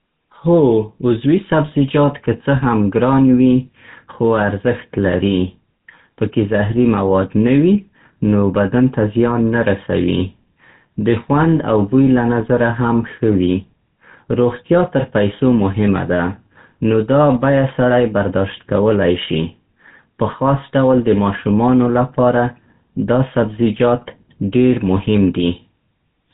هو، عضوي سبزیجات که څه هم ګران وي، خو ارزښت لري. پکې زهري مواد نه وي، نو بدن ته زیان نه رسوي. د خوند او بوی له نظره هم ښه وي. روغتیا تر پیسو مهمه ده، نو دا بیه سړی برداشت کولی شي. په خاص ډول د ماشومانو لپاره دا سبزیجات ډېر مهم دي.